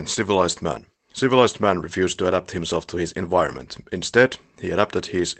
civilized man. Civilized man refused to adapt himself to his environment. Instead, he adapted his